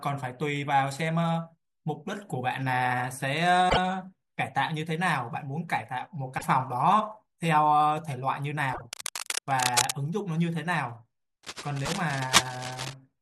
còn phải tùy vào xem à, mục đích của bạn là sẽ à, cải tạo như thế nào bạn muốn cải tạo một căn phòng đó theo à, thể loại như nào và ứng dụng nó như thế nào còn nếu mà